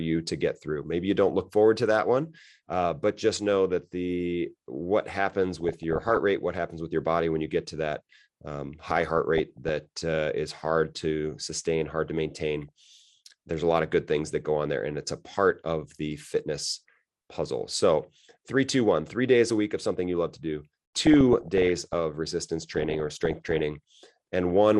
you to get through. Maybe you don't look forward to that one, uh, but just know that the what happens with your heart rate, what happens with your body when you get to that um, high heart rate that uh, is hard to sustain, hard to maintain. There's a lot of good things that go on there, and it's a part of the fitness puzzle. So, three, two, one, three days a week of something you love to do two days of resistance training or strength training, and one